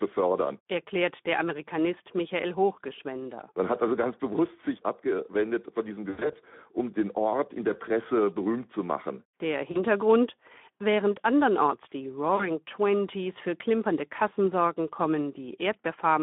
befördern, erklärt der Amerikanist Michael Hochgeschwender. Man hat also ganz bewusst sich abgewendet von diesem Gesetz, um den Ort in der Presse berühmt zu machen. Der Hintergrund, während andernorts die Roaring Twenties für klimpernde Kassen sorgen, kommen die Erdbeerfarmer